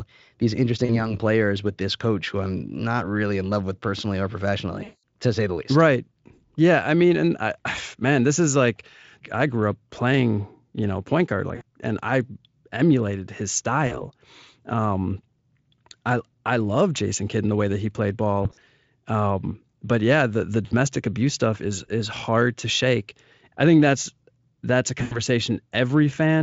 these interesting players with this coach who I'm not really in love with personally or professionally, to say the least? Right. Yeah. I mean, and I, man, this is like, I grew up playing, you know, point guard, like, and I emulated his style. Um, I, I love Jason Kidd and the way that he played ball. Um, but yeah, the the domestic abuse stuff is is hard to shake. I think that's that's a conversation every fan